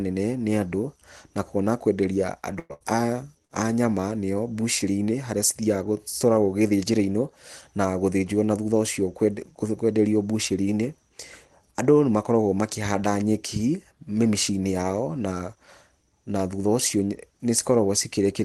nene nĩ andũ, na kuona kwenderia andũ a nyama nĩo mbucĩri-inĩ harĩa cithiaga, citwaragwo gĩthĩnjĩro-inĩ na gũthĩnjwo na thũtha ũcio kwenderio mbucĩri-inĩ. Andũ nĩ makoragwo makĩhanda nyeki mĩciĩ-inĩ yao na thutha ũcio nĩ cikoragwo cikĩrekererio